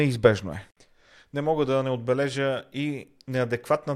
Неизбежно е. Не мога да не отбележа и неадекватната